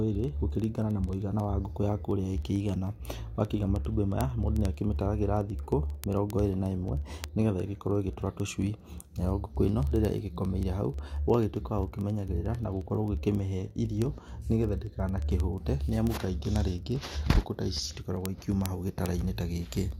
ĩrĩ ũkĩringana na mũigana wa ngũkũ yaku ũrĩa ĩkĩigana, wakiga matumbĩ maya mũndũ nĩakĩmĩtaragĩra thikũ mĩrongo ĩrĩ na ĩmwe nigetha ĩgĩkorwe ĩgĩatũra tũcui nayo ngũkũ ĩno rĩrĩa ĩgĩkomeire hau ũgagĩtuĩka wagũkĩmenyerera na gũkorwo ũgĩkĩmĩhe irio nĩgetha ĩtĩkanahũte nĩamu hindĩ na hĩndĩ ngũkũ ta ici itigĩkoragwa ikiuma gĩtarainĩ ta gĩkĩ.